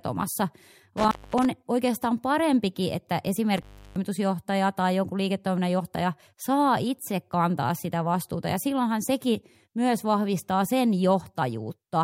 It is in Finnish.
kertomassa, oikeastaan parempikin, että esimerkiksi toimitusjohtaja tai jonkun liiketoiminnan johtaja saa itse kantaa sitä vastuuta ja silloinhan sekin myös vahvistaa sen johtajuutta,